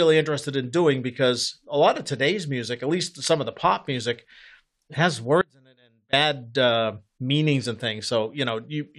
really interested in doing because a lot of today's music, at least some of the pop music, has words bad uh, meanings and things. So you know, you,